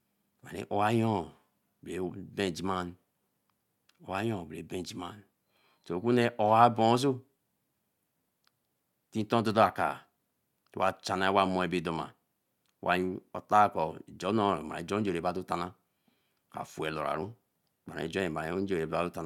Bare oba ju dora aya mbie yo ime aya mbie nye Pro rebo não oso toa ec ota ye we abai dea Da nyo bee jima ani mmo layo be jima chu eku ne da be oso ntito do ba aãka loa la re bai doma wai oda va ko Jo nnão mai jo njei eba to tara afuei loraru bai je bai oni nje baio tara.